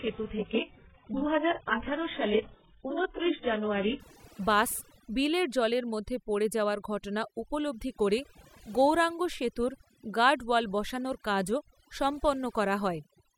সেতু থেকে দুহাজার আঠারো সালের ঊনত্রিশ জানুয়ারি বাস বিলের জলের মধ্যে পড়ে যাওয়ার ঘটনা উপলব্ধি করে গৌরাঙ্গ সেতুের গার্ডওয়াল বসানোর কাজও সম্পন্ন করা হয়।